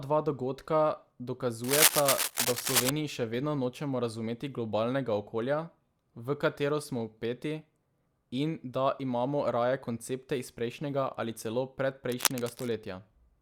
dva dogodka dokazujeta, da v Sloveniji še vedno nočemo razumeti globalnega okolja, v katero smo vpeti, in da imamo raje koncepte iz prejšnjega ali celo predprejšnjega stoletja.